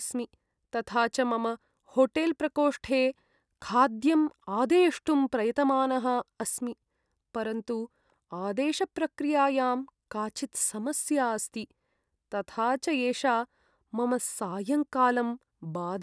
अस्मि, तथा च मम होटेल्प्रकोष्ठे खाद्यम् आदेष्टुं प्रयतमानः अस्मि, परन्तु आदेशप्रक्रियायां काचित् समस्या अस्ति, तथा च एषा मम सायङ्कालं बाधते।